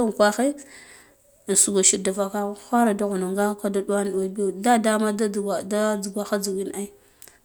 unkwahe insugo shiɗ da vakaho kwana dughno ngaka da ɗuwana biyo dada ma da jzigakho ina